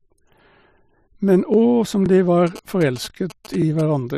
Men, åh som de var forelsket i hverandre.